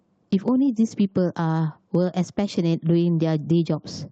if only these people are were as passionate doing their day jobs